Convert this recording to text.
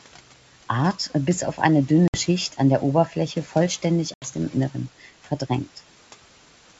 Art bis auf eine dünne Schicht an der Oberfläche vollständig aus dem Inneren verdrängt.